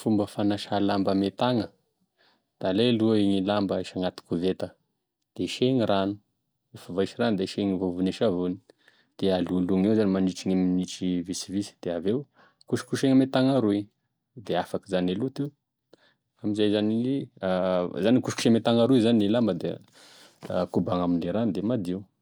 fomba fanasa lamba ame tagna da alay aloha e lamba da ahisy agnaty koveta da isegny rano rehefa vaisy rano da ise gne vovon'e savony da alologny eo mandritry gne minitry vitsivitsy da avy eo kosegny ame tagna roy, da afaky zany e loto, izany hoe kosokosegny ame tagna roy zany i lamba da kobagny ame rano da madio.